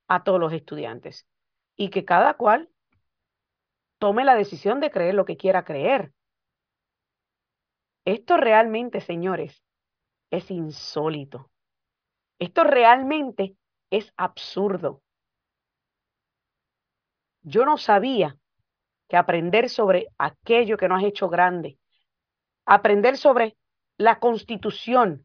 a todos los estudiantes y que cada cual tome la decisión de creer lo que quiera creer. Esto realmente, señores, es insólito. Esto realmente es absurdo. Yo no sabía que aprender sobre aquello que nos ha hecho grande, aprender sobre la constitución,